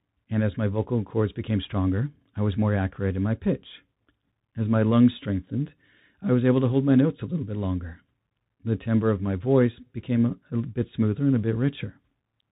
And as my vocal cords became stronger, I was more accurate in my pitch. As my lungs strengthened, I was able to hold my notes a little bit longer. The timbre of my voice became a, a bit smoother and a bit richer.